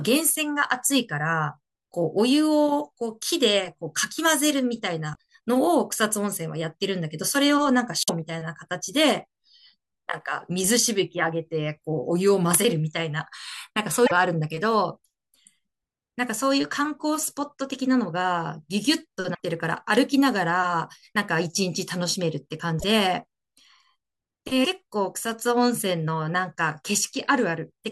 源泉が熱いから、こう、お湯を、こう、木で、こう、かき混ぜるみたいなのを草津温泉はやってるんだけど、それをなんかシーみたいな形で、なんか水しぶき上げて、こう、お湯を混ぜるみたいな、なんかそうがあるんだけど、なんかそういう観光スポット的なのがギュギュッとなてるから歩きながらなんか一日楽しめるって感で、え結構草津温泉のなんか景色あるある的